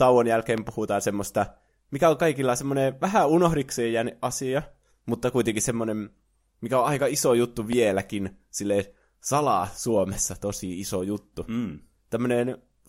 tauon jälkeen puhutaan semmoista, mikä on kaikilla semmoinen vähän unohdikseen jäänyt asia, mutta kuitenkin semmoinen, mikä on aika iso juttu vieläkin, sille salaa Suomessa tosi iso juttu. Mm. Tämmöinen